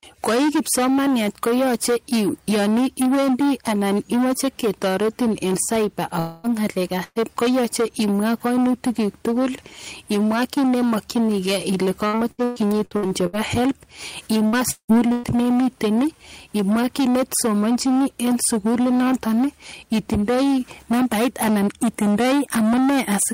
Ko i kipsomaniat ko yache yan iwendi anan imache ketaretin en cyber ng'alek ap HELB koyache imwa kainutiikuk tugul i, imwa kiit ne i makchinigei ile kamache kinyitwan chepo HELB, imwa sukulot ne imiten i, imwa kiit ne i somanchini eng' sukilit noton i, itindai nambait anan itindai amu ne asikai